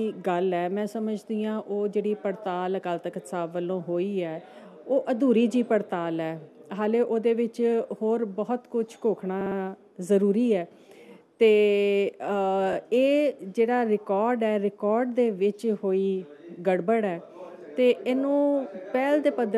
ਗੱਲ ਹੈ ਮੈਂ ਸਮਝਦੀ ਹਾਂ ਉਹ ਜਿਹੜੀ ਪੜਤਾਲ ਅਕਾਲ ਤਖਤ ਸਾਹਿਬ ਵੱਲੋਂ ਹੋਈ ਹੈ ਉਹ ਅਧੂਰੀ ਜੀ ਪੜਤਾਲ ਹੈ ਹਾਲੇ ਉਹਦੇ ਵਿੱਚ ਹੋਰ ਬਹੁਤ ਕੁਝ ਘੋਖਣਾ ਜ਼ਰੂਰੀ ਹੈ ਤੇ ਇਹ ਜਿਹੜਾ ਰਿਕਾਰਡ ਹੈ ਰਿਕਾਰਡ ਦੇ ਵਿੱਚ ਹੋਈ ਗੜਬੜ ਹੈ ਤੇ ਇਹਨੂੰ ਪਹਿਲ ਦੇ ਪੱਧਰ